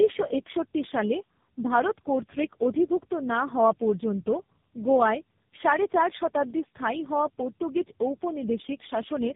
উনিশশো একষট্টি সালে ভারত কর্তৃক অধিভুক্ত না হওয়া পর্যন্ত গোয়ায় সাড়ে চার শতাব্দী স্থায়ী হওয়া পর্তুগিজ ঔপনিবেশিক শাসনের